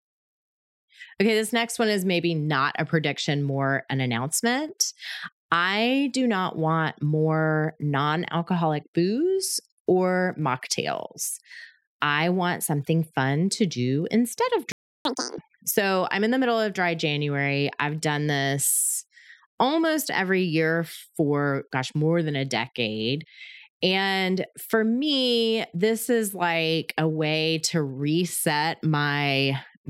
Okay, this next one is maybe not a prediction, more an announcement. I do not want more non alcoholic booze or mocktails. I want something fun to do instead of drinking. So I'm in the middle of dry January. I've done this almost every year for, gosh, more than a decade. And for me, this is like a way to reset my